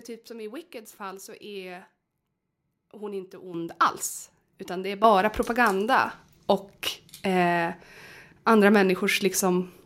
typ som i Wickeds fall så är hon inte ond alls. Utan det är bara propaganda och eh, andra människors liksom